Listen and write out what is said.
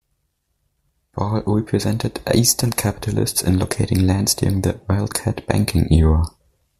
Ball represented eastern capitalists in locating lands during the "wildcat banking" era.